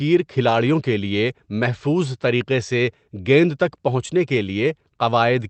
لکیر کھلاڑیوں کے لیے محفوظ طریقے سے گیند تک پہنچنے کے لیے قواعد